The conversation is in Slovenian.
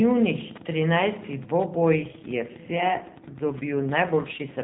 njunih trinajstih dvobojih je vse dobil najboljši